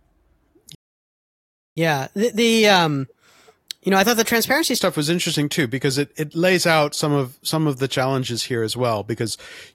Yeah. The, the um, you know, I thought the transparency stuff was interesting too because it, it lays out some of some of the challenges here as well. Because